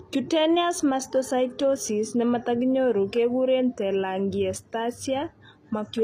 cutaneous mastocytosis nemotokinyoru keguren telangiectasia